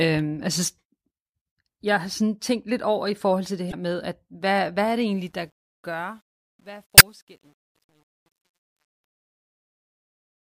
Øh, altså, jeg har sådan tænkt lidt over i forhold til det med, at hvad, hvad er det egentlig, der gør, hvad er forskellen, hvis man skal sige, der er en forskel mellem et par, der er